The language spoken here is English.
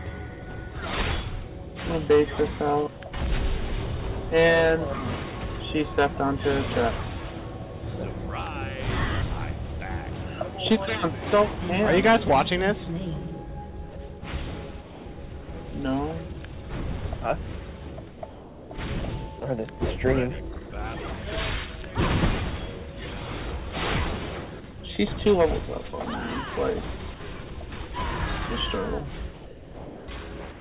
bait this out. And she stepped onto the trap. She's going so mad. Are you guys watching this? No. Us? Or the stream. She's two levels up on me, like,